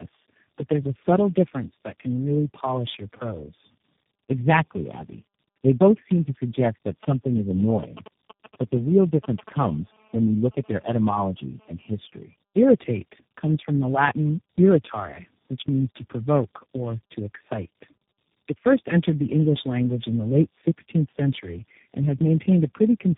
but there's a subtle difference that can really polish your prose. Exactly, Abby. They both seem to suggest that something is annoying, but the real difference comes when we look at their etymology and history. Irritate comes from the Latin irritare, which means to provoke or to excite. It first entered the English language in the late 16th century and has maintained a pretty